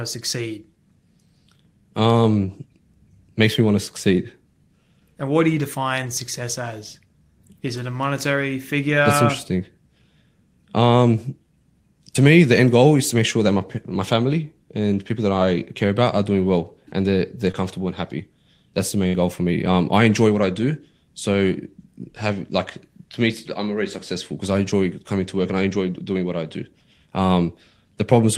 to succeed um makes me want to succeed and what do you define success as is it a monetary figure that's interesting um to me, the end goal is to make sure that my, my family and people that I care about are doing well and they're, they're comfortable and happy. That's the main goal for me. Um, I enjoy what I do. So, have like, to me, I'm already successful because I enjoy coming to work and I enjoy doing what I do. Um, the problems